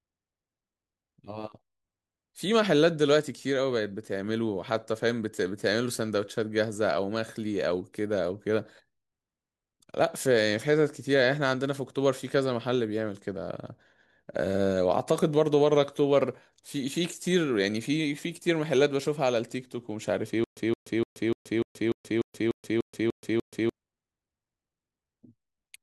في محلات دلوقتي كتير قوي بقت بتعمله حتى فاهم بت... بتعمله سندوتشات جاهزة او مخلي او كده او كده لا في يعني في حتت كتير يعني احنا عندنا في اكتوبر في كذا محل بيعمل كده أه واعتقد برضو بره اكتوبر في في كتير يعني في في كتير محلات بشوفها على التيك توك ومش عارف ايه